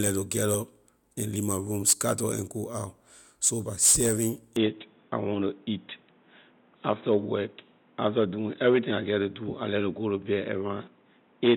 like to get up and lee my room scatter and go out so by seven eight I wanna eat after work after doing everything I able to do I like to go to bed around eight